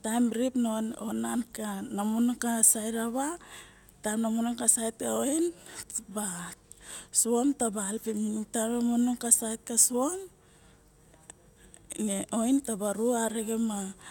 taem rip nu onan ka saet ka oin taba suom halpim inung taem ma manong ka saet ka suom ne oin taba ru arixen ma